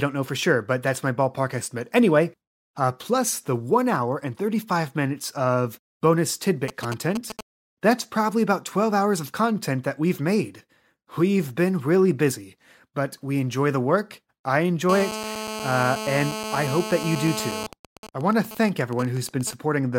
don't know for sure, but that's my ballpark estimate. Anyway, uh, plus the one hour and 35 minutes of bonus tidbit content, that's probably about 12 hours of content that we've made. We've been really busy, but we enjoy the work. I enjoy it, uh, and I hope that you do too. I want to thank everyone who's been supporting the